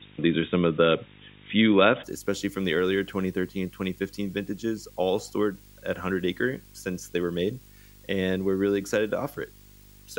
these are some of the few left especially from the earlier 2013 2015 vintages all stored at 100 acre since they were made and we're really excited to offer it